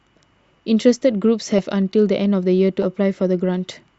interested groups have until the end of the year to apply for the grant